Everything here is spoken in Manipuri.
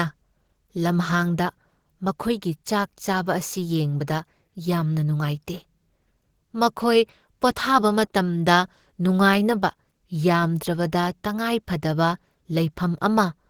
ꯂꯝꯍꯥꯡꯗ ꯃꯈꯣꯏꯒꯤ ꯆꯥꯛ ꯆꯥꯕ ꯑꯁꯤ ꯌꯦꯡꯕꯗ ꯌꯥꯝꯅ ꯅꯨꯡꯉꯥꯏꯇꯦ ꯫ ꯃꯈꯣꯏ ꯄꯣꯊꯕ ꯃꯇꯝꯗ ꯅꯨꯡꯉꯥꯏꯅꯕ ꯌꯥꯝꯗ꯭ꯔꯕꯗ ꯇꯉꯥꯏꯐꯗꯕ ꯂꯩꯐꯝ ꯑꯃ